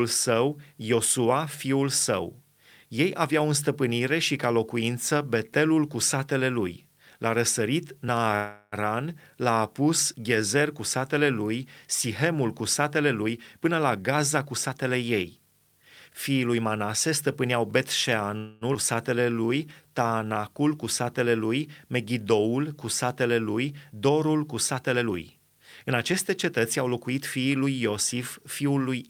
său, Iosua, fiul său. Ei aveau în stăpânire și ca locuință Betelul cu satele lui. L-a răsărit Naaran, l-a apus Gezer cu satele lui, Sihemul cu satele lui, până la Gaza cu satele ei. Fiii lui Manase stăpâneau Betșeanul satele lui, Taanacul cu satele lui, Megidoul, cu satele lui, Dorul cu satele lui. În aceste cetăți au locuit fiii lui Iosif, fiul lui